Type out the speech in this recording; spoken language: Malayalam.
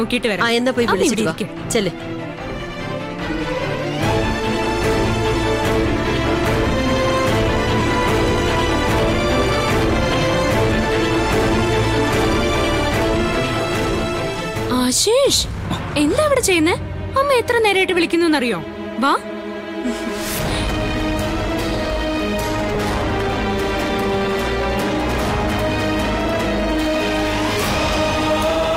നോക്കിയിട്ട് വരാം ആ എന്നാ പോയി വിളിച്ചിട്ട് വാ. ചെല്ല് ആശീഷ് എന്താ ഇവിടെ ചെയ്യുന്നേ അമ്മ എത്ര നേരമായിട്ട് വിളിക്കുന്നു എന്നറിയോ വാ